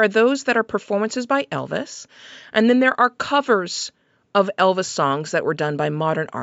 are those that are performances by Elvis, and then there are covers of Elvis songs that were done by modern